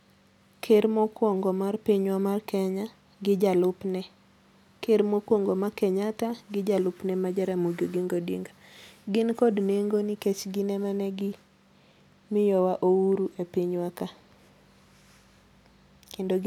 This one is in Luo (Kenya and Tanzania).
Ker mokuongo mar pinywa mar Kenya gi jalupne. Ker mokuongo ma Kenyatta gi jalupne ma Jaramogi Oginga Odinga ,gin kod nengo nikech gin emane gi miyowa uhuru e pinywa ka kendo